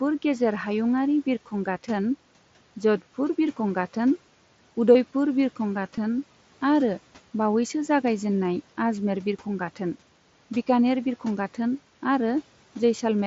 गेजेर हायुंआरि बिरखं गाथोन, ज'धपुर बिरखं गाथोन, उदयपुर बिरखं गाथोन आरो बावैसो जागायजेन्नाय आजमेर बिरखं गाथोन, बिकानेर बिरखं गाथोन आरो जैसालमेर